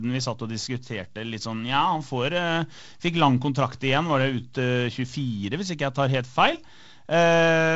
siden vi satt og diskuterte litt sånn Ja, han får, eh, fikk lang kontrakt igjen, var det ute 24, hvis ikke jeg tar helt feil? Eh,